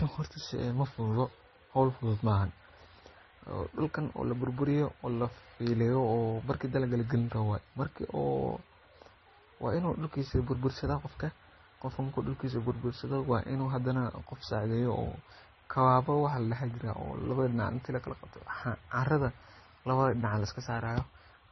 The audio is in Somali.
horta sidee ma fududo howl fudud maahan dhulkan oo la burburiyo oo la fiileyo oo markii dalaga la gelin raawo waye markii oo .waa inuu cirkiisii burbursanaa qofka qofku dhulkiisa burbursado waa inuu haddana qof saa video oo kawawabo waxa la dhahay oo labada intee la kala qabto carrada labada dhinac la iska saarayo